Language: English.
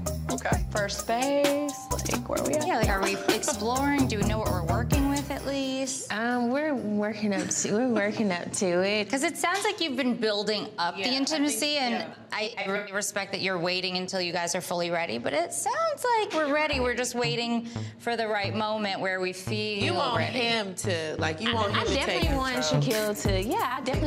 Okay. First base, like where are we at? Yeah, like are we exploring? Do we know what we're working least? Um, we're working up to we're working up to it. Because it sounds like you've been building up yeah, the intimacy, I think, and yeah. I, I really respect that you're waiting until you guys are fully ready. But it sounds like we're ready. We're just waiting for the right moment where we feel you want ready. him to like you want I, him I to definitely want Shaquille to yeah I definitely